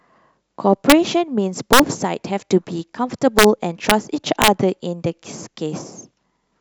cooperation means both side have to be comfortable and trust each other in this case